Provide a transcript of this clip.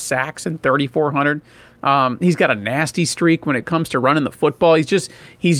sacks and 3,400. Um, he's got a nasty streak when it comes to running the football. He's just he's